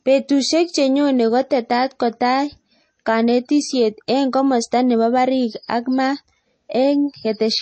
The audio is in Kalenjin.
Petusiek chenyone kotetat kotai kanetisiet eng komasta nebo parik ak maat eng keteshet